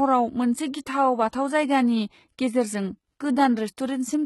हराव मोनसे गिथाव बाथाव जायगानि गेजेरजों गोदान रेस्टुरेन्टसिम